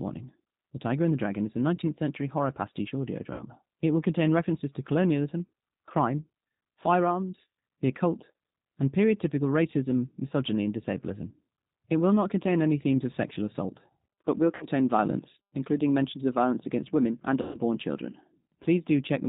warning The Tiger and the Dragon is a 19th century horror pastiche audio drama. It will contain references to colonialism, crime, firearms, the occult, and period typical racism, misogyny, and disablism. It will not contain any themes of sexual assault, but will contain violence, including mentions of violence against women and unborn children. Please do check the